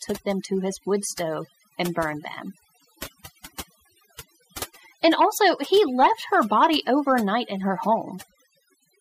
took them to his wood stove and burned them. And also, he left her body overnight in her home.